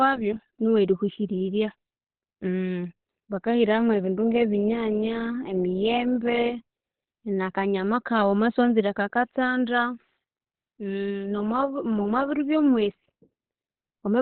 wabyu niwe rihuhirirya, bakahiramu ebinfu nge binyanya, emiyembe na kanyama kaghu wamabya isiwanzire kakatsanda, nomwa biro ebyo mwesi wamabya